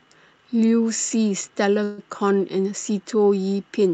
Liu Si Stella Kon and Sitoh Yih Pin